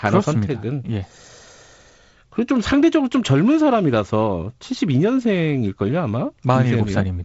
단어 그렇습니다. 선택은. 예. 그리고 좀 상대적으로 좀 젊은 사람이라서 72년생일 걸요 아마. 47살입니다.